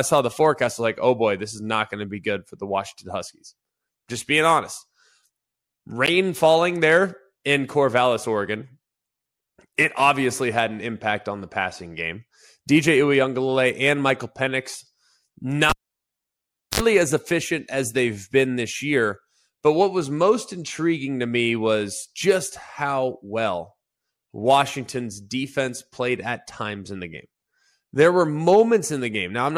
saw the forecast, I was like, oh boy, this is not going to be good for the Washington Huskies. Just being honest. Rain falling there in Corvallis, Oregon, it obviously had an impact on the passing game. DJ Uiagalelei and Michael Penix, not really as efficient as they've been this year. But what was most intriguing to me was just how well Washington's defense played at times in the game. There were moments in the game. Now, I'm